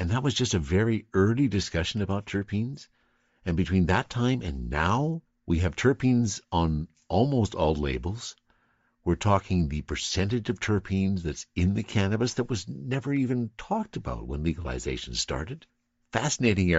And that was just a very early discussion about terpenes. And between that time and now, we have terpenes on almost all labels. We're talking the percentage of terpenes that's in the cannabis that was never even talked about when legalization started. Fascinating